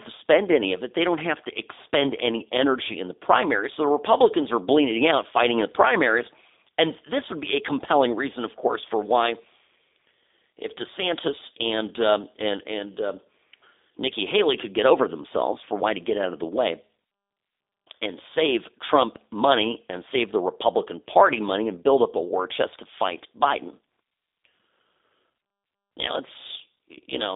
to spend any of it. They don't have to expend any energy in the primaries. So the Republicans are bleeding out fighting in the primaries. And this would be a compelling reason, of course, for why if DeSantis and, um, and, and um, Nikki Haley could get over themselves for why to get out of the way and save Trump money and save the Republican Party money and build up a war chest to fight Biden. Now it's you know,